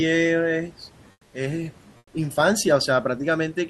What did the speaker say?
serie es, es infancia, o sea, prácticamente